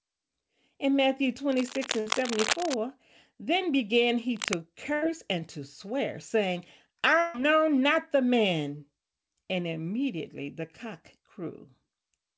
In Matthew 26 and 74, then began he to curse and to swear, saying, I know not the man. And immediately the cock crew.